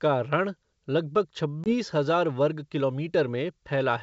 का रण लगभग छब्बीस हजार वर्ग किलोमीटर में फैला